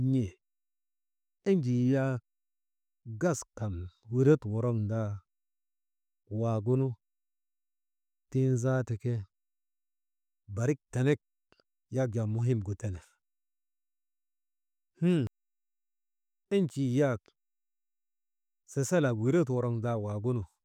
n̰ee enjii yak gas kan wiret woroŋndaa, waagu nu tiŋ zaata ke barik tenek muhin gu tene, hin enjii yak sasalaa wiret woroŋndaa waagunu,